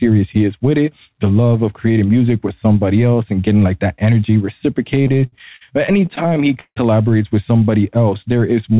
serious he is with it, the love of creating music with somebody else and getting like that energy reciprocated. But anytime he collaborates with somebody else, there is